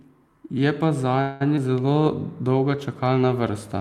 Je pa zanje zelo dolga čakalna vrsta.